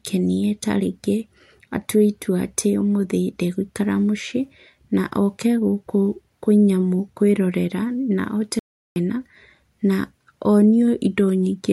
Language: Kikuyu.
ekenie ta rĩngĩ atue itua atĩ ũmũthĩ ndegũikara mũciĩ na oke gũkũ kwĩ nyamũ kwĩrorera na ahote gũkena, na onio indo nyingĩ